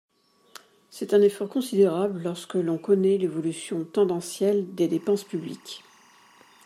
C’est un effort considérable lorsque l’on connaît l’évolution tendancielle des dépenses publiques.